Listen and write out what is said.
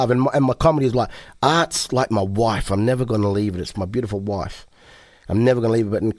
love, and my, and my comedy is like art's like my wife. I'm never going to leave it. It's my beautiful wife. I'm never going to leave it. But in